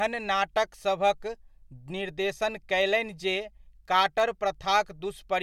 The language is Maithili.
एहन नाटकसभक निर्देशन कयलनि जे काटर प्रथाक